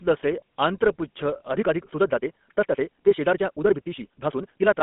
जसजसे आंत्रपुच्छ अधिकाधिक सुजत जाते, तसतसे ते शेजारच्या उदरभित्तिशी घासून तिला त्रास